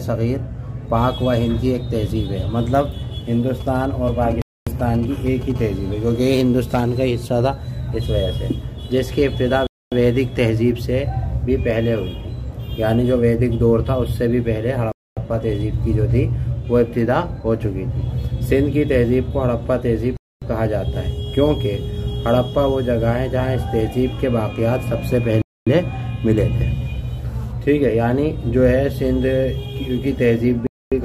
सग़ीर पाक व हिंद की एक तहजीब है मतलब हिंदुस्तान और पाकिस्तान की एक ही तहजीब है क्योंकि ये हिंदुस्तान का हिस्सा था इस वजह से जिसकी इब्तदा वैदिक तहजीब से भी पहले हुई थी यानी जो वैदिक दौर था उससे भी पहले हड़प्पा तहजीब की जो थी वो इब्तदा हो चुकी थी सिंध की तहजीब को हड़प्पा तहजीब कहा जाता है क्योंकि हड़प्पा वो जगह है जहाँ इस तहजीब के बाक़ियात सबसे पहले मिले थे ठीक है यानी जो है सिंध की तहजीब भी